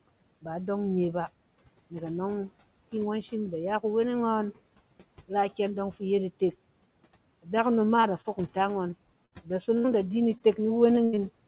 ba dɔng nye bá. Nɛk anɔng, ki i shim da ya kuweneng ngɔn, ra ikyɛng dɔng fi i yet itek, adakunom ma a da fok nta ngɔn, da sonong da di yin ntek ni weneng yin.